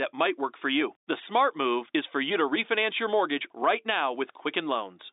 that might work for you. The smart move is for you to refinance your mortgage right now with Quicken Loans.